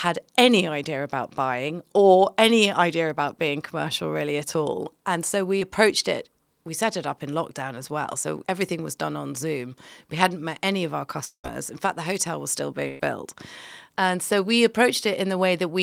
had any idea about buying or any idea about being commercial really at all. And so we approached it we set it up in lockdown as well. So everything was done on Zoom. We hadn't met any of our customers. In fact, the hotel was still being built. And so we approached it in the way that we